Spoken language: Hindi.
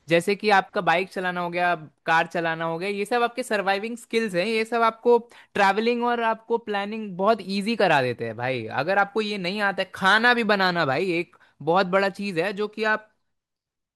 जैसे कि आपका बाइक चलाना हो गया कार चलाना हो गया ये सब आपके सर्वाइविंग स्किल्स हैं ये सब आपको ट्रैवलिंग और आपको प्लानिंग बहुत इजी करा देते हैं भाई अगर आपको ये नहीं आता है खाना भी बनाना भाई एक बहुत बड़ा चीज़ है जो कि आप